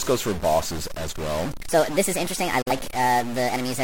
goes for bosses as well. So, this is interesting. I like uh, the enemies that